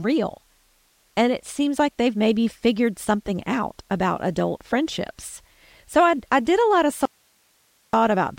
real. And it seems like they've maybe figured something out about adult friendships. So I, I did a lot of soul thought about